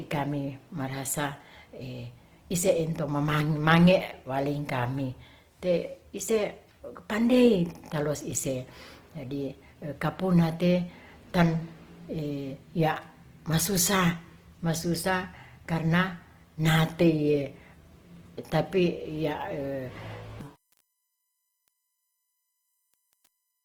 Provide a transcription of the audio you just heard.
kami merasa ise ento mamangmange waling kami te ise pandei taluas ise. jadi kapuna te ton yak masusah, masusah karna nateye tapi iya